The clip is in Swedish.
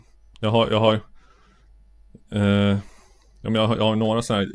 jag har, jag har, uh, jag har, jag har några sådana här